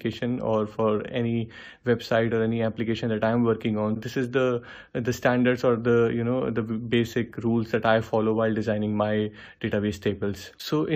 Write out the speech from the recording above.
application or for any website or any application that i'm working on this is the the standards or the you know the basic rules that i follow while designing my database tables so in